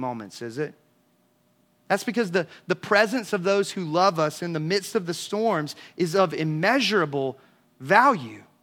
moments, is it? That's because the, the presence of those who love us in the midst of the storms is of immeasurable value.